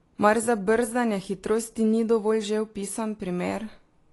Mar za brzdanje hitrosti ni dovolj že opisan primer?